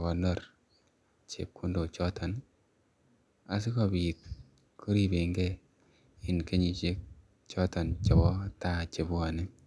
kokonor chebkondok choton ih , asikobit koribenge, en kenyisiek choton chebo tai chebuane.